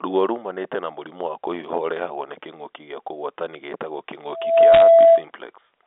Ruo rũmanĩte na mũrimu wa kũhiũha ũrehagwo nĩ kĩngũkĩ kĩa kũhwatanii gĩtagwo kĩngũki kĩa herpes simplex.